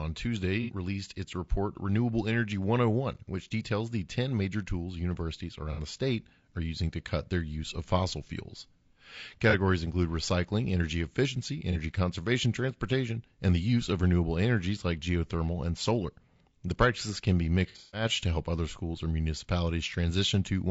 on Tuesday released its report Renewable Energy 101, which details the 10 major tools universities around the state are using to cut their use of fossil fuels. Categories include recycling, energy efficiency, energy conservation, transportation, and the use of renewable energies like geothermal and solar. The practices can be mixed and matched to help other schools or municipalities transition to